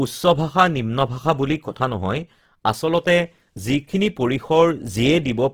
উচ্চভাষা নিম্নভাষা বুলি কথা নহয় আচলতে যিখিনি পৰিসৰ যিয়ে দিব